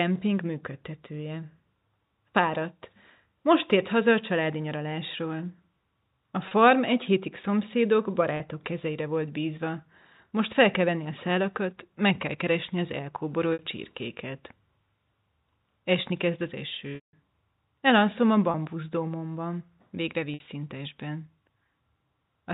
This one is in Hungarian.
Glamping működtetője. Fáradt. Most ért haza a családi nyaralásról. A farm egy hétig szomszédok, barátok kezeire volt bízva. Most fel kell venni a szálakat, meg kell keresni az elkóborolt csirkéket. Esni kezd az eső. Elalszom a bambuszdómomban. dómomban végre vízszintesben. A